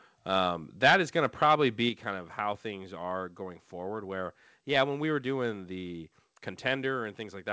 um, that is going to probably be kind of how things are going forward. Where, yeah, when we were doing the contender and things like that.